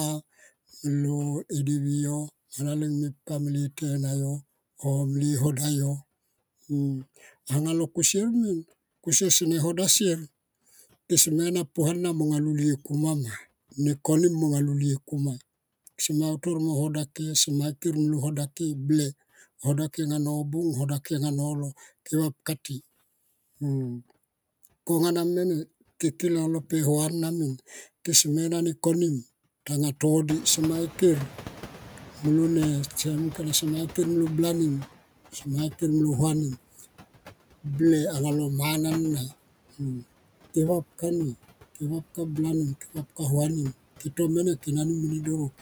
mlo e devi yo mana leng mepka mene e tena yo e hoda yo anga lo kusier min kusier sene hodah sier kese me na puhuna molulie kama ma. Ne konim molulie kama ma. Ne konim molulie kuma keseme utor mo hoda ke kese me ker molo hoda ke anga nobung hoda ke anga nolo ke vapka ti. Konga na mene ke kil alo pehua ana min kese me na ne konim tanga to di sema ike molo ne semunkone sema ike molo blanim. Sema iker molo huanim ble anga lo mana na ke vapka ni ke vapka ni ke vapka ni ke vapka ni ke vapka blanim kevapk huanim to mene kenani doro